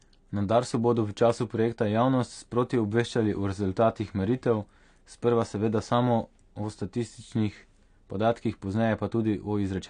Na Darsu bodo v času projekta javnost sproti obveščali o rezultatih meritev, sprva seveda samo o statističnih podatkih, pozneje pa tudi o